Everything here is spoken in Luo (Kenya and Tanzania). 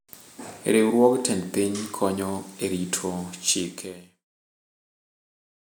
Riwruog tend piny konyo erito chike mag jopur matindo.